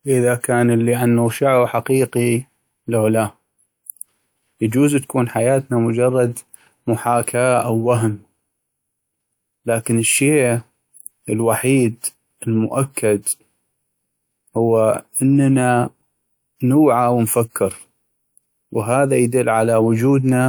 اذا كان اللي عنغشعو حقيقي لو لا، يجوز تكون حياتنا مجرد محاكاة أو وهم ، لكن الشيء الوحيد المؤكد هو أننا نوعى ونفكر، وهذا يدل على وجودنا